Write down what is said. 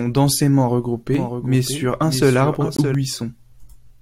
densément regroupées, mais sur un seul arbre ou buisson.